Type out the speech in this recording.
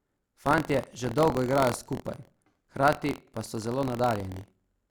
Fantje že dolgo igrajo skupaj, hkrati pa so zelo nadarjeni.